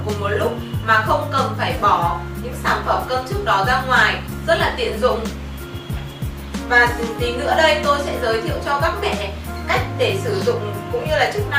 cùng một lúc mà không cần phải bỏ những sản phẩm cân trước đó ra ngoài rất là tiện dụng và tí nữa đây tôi sẽ giới thiệu cho các mẹ cách để sử dụng cũng như là chức